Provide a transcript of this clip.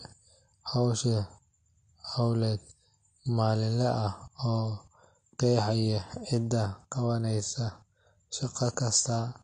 hawleed maalinle ah oo qeexaya cidda qabaneysa shaqo kasta,